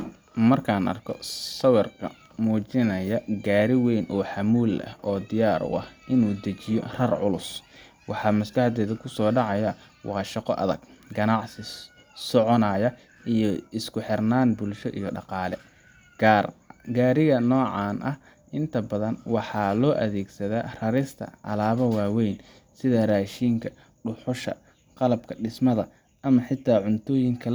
Marka aan arko sawirkan oo muujinaya gaari weyn oo xamuul ah oo diyaar u ah inuu dejiyo rar culus, waxa maskaxdayda kusoo dhacaya waa shaqo adag, ganacsi soconaya, iyo isku xirnaan bulsho iyo dhaqaale. Gaariga noocan ah inta badan waxaa loo adeegsadaa rarista alaabaha waaweyn sida raashinka, dhuxusha, qalabka dhismaha, ama xitaa cuntooyin